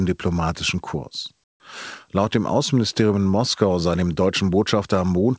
diplomatischen Kurs. Laut dem Außenministerium in Moskau sei dem deutschen Botschafter am Montag